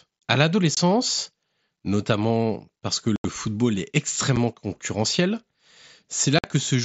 À l'adolescence, notamment parce que le football est extrêmement concurrentiel, c'est là que se